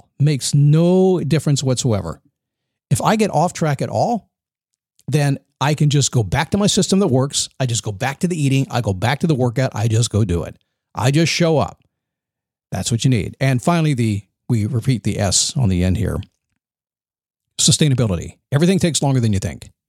makes no difference whatsoever. If I get off track at all, then I can just go back to my system that works. I just go back to the eating. I go back to the workout. I just go do it. I just show up. That's what you need. And finally, the we repeat the S on the end here. Sustainability. Everything takes longer than you think.